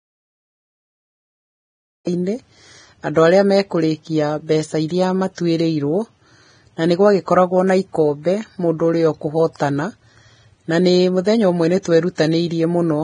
kanitha-inĩ, andũ arĩa mekũrĩkia mbeca iria matuĩrĩirwo na nĩgwagĩkoragwo na ikombe mũndũ ũrĩa ũkũhotana na nĩ mũthenya ũmwe nĩtwerutanĩirie mũno